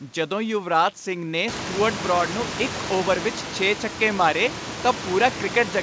ਜਦੋਂ ਯੁਵਰਾਜ ਸਿੰਘ ਨੇ Stuart Broad ਨੂੰ ਇੱਕ ਓਵਰ ਵਿੱਚ ਛੇ ਛੱਕੇ ਮਾਰੇ ਤਾਂ ਪੂਰਾ ਕ੍ਰਿਕਟ